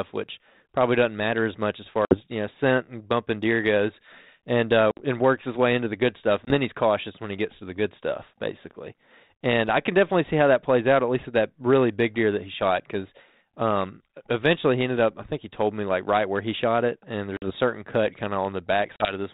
which probably doesn't matter as much as far as you know scent and bumping deer goes, and uh, and works his way into the good stuff, then he's cautious when he gets to the good stuff, basically. And I can definitely see how that plays out, at least with that really big deer that he shot, because um, eventually, he ended up. I think he told me like right where he shot it, and there's certain cut kind of on the backside of this